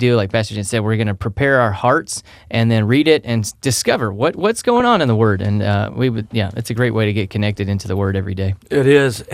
do. Like Pastor Dan said, we're going to prepare our hearts and then read it and discover what, what's going on in the Word. And uh, we would, yeah, it's a great way to get connected into the Word every day. It is.